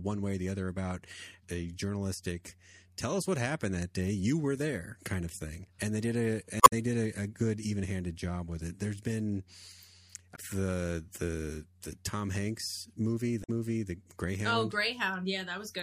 one way or the other about a journalistic. Tell us what happened that day. You were there, kind of thing. And they did a they did a, a good even handed job with it. There's been liked the, the the Tom Hanks movie, the movie, the Greyhound. Oh, Greyhound, yeah, that was